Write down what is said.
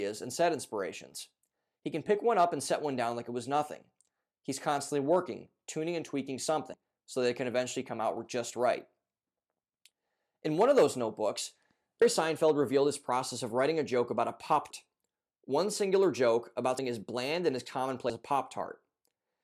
and set inspirations. He can pick one up and set one down like it was nothing. He's constantly working, tuning and tweaking something, so they can eventually come out just right. In one of those notebooks, Seinfeld revealed his process of writing a joke about a Pop Tart. One singular joke about something as bland and as commonplace as a Pop Tart.